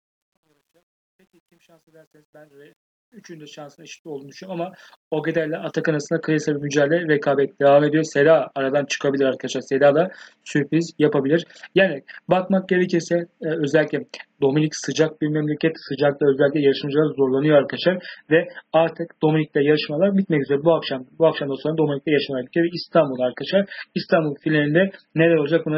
almak için yarışacak. Peki kim şanslı derseniz ben re- üçünün de şansının eşit olduğunu düşünüyorum ama Ogedel ile Atakan arasında kıyasa bir mücadele rekabet devam ediyor. Seda aradan çıkabilir arkadaşlar. Seda da sürpriz yapabilir. Yani bakmak gerekirse e, özellikle Dominik sıcak bir memleket. Sıcakta özellikle yarışmacılar zorlanıyor arkadaşlar. Ve artık Dominik'te yarışmalar bitmek üzere. Bu akşam bu akşam akşamdan sonra Dominik'te yarışmalar bitiyor. Ve İstanbul arkadaşlar. İstanbul finalinde neler olacak bunu